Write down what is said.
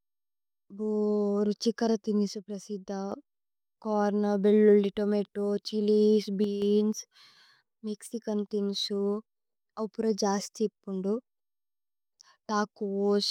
ബു രുഛികര തിനിസു പ്രസിദ ചോര്ന്। ബേല്ലുല്ലി തോമതോ, ഛിലിസ്, ബേഅന്സ്, മേക്സിചന് തിന്സു। അവ്പുര ജസ്തിപുന്ദു, തചോസ്,